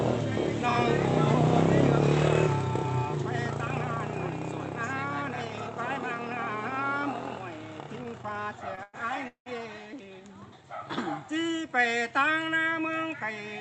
non chi về tăng na mương cày